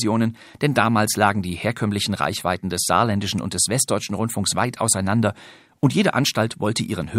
denn damals lagen die herkömmlichen Reichweiten des saarländischen und des westdeutschen Rundfunks weit auseinander und jede Anstalt wollte ihren